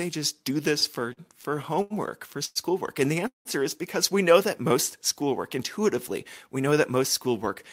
they just do this for, for homework, for schoolwork? And the answer is because we know that most schoolwork, intuitively, we know that most schoolwork